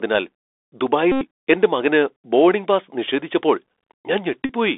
ദുബായിൽ എന്റെ മകന് ബോഡിംഗ് പാസ് നിഷേധിച്ചപ്പോൾ ഞാൻ ഞെട്ടിപ്പോയി.